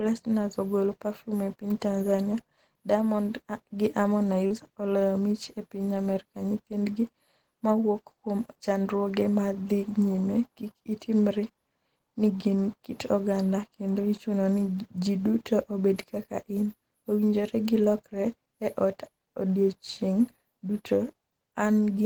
Platinumz ogolo pafum e piny Tanzania Diamond and Harmonize oloyo mich e piny Amerka "Nyithind ji mawuok kuom chandruoge ma dhi nyime, kik itimre ni gin kit oganda kendo ichuno ni ji duto obed kaka in, owinjore gilokre e ot odiechieng' duto… An gi